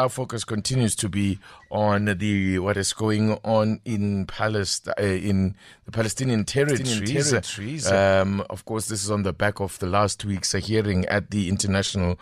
our focus continues to be on the what is going on in Palestine, uh, in the Palestinian territories. Um, of course, this is on the back of the last week's uh, hearing at the International